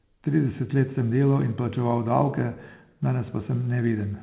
Trideset let sem delal in plačeval davke, danes pa sem neviden.